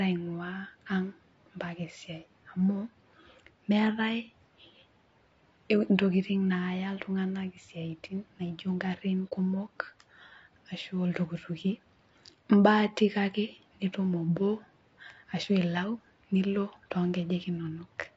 aingwaa ang mpaka esiai amu meetae ntokitin naya iltunganak isiatin naijo ngarin kumok ashu iltukituki imbaatika ake nitum obo ashu ilau nilo toonkejek inonok